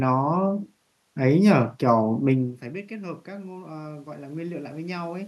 nó ấy nhở kiểu mình phải biết kết hợp các ngôn, ờ, gọi là nguyên liệu lại với nhau ấy